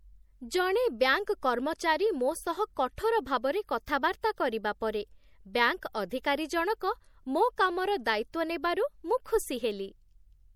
ଜଣେ ବ୍ୟାଙ୍କ କର୍ମଚାରୀ ମୋ ସହ କଠୋର ଭାବରେ କଥାବାର୍ତ୍ତା କରିବା ପରେ, ବ୍ୟାଙ୍କ ଅଧିକାରୀ ଜଣକ ମୋ କାମର ଦାୟିତ୍ୱ ନେବାରୁ ମୁଁ ଖୁସି ହେଲି।